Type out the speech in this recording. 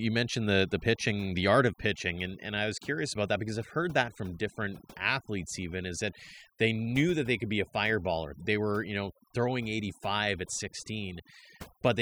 you mentioned the the pitching, the art of pitching, and and I was curious about that because I've heard that from different athletes. Even is that they knew that they could be a fireballer. They were you know throwing 85 at 16 but they